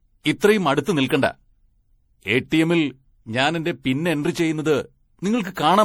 ഇത്രയും അടുത്ത് നിൽക്കണ്ട ! എ.ടി.എമ്മിൽ ഞാൻ എന്റെ പിൻ എൻട്രി ചെയുന്നത് നിങ്ങൾക്ക് കാണാൻ